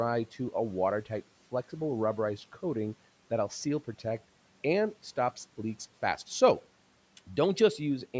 dry to a watertight, flexible rubberized coating that'll seal, protect, and stops leaks fast. So, don't just use